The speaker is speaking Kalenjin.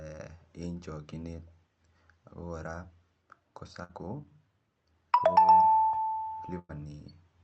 en chokyinet ako kora ko SACCO koliponi